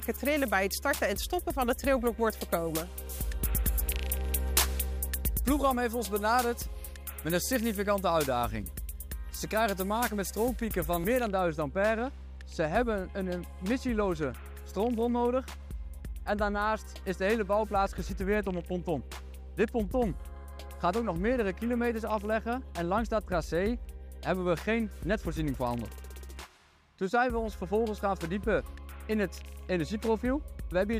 trillen bij het starten en stoppen van het trailblok wordt voorkomen. Ploegram heeft ons benaderd met een significante uitdaging. Ze krijgen te maken met stroompieken van meer dan 1000 ampère. Ze hebben een missieloze. Stroombron nodig En daarnaast is de hele bouwplaats gesitueerd op een ponton. Dit ponton gaat ook nog meerdere kilometers afleggen en langs dat tracé hebben we geen netvoorziening veranderd. Toen zijn we ons vervolgens gaan verdiepen in het energieprofiel. We hebben hier